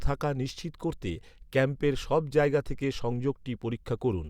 থাকা নিশ্চিত করতে ক্যাম্পের সব জায়গা থেকে সংযোগটি পরীক্ষা করুন।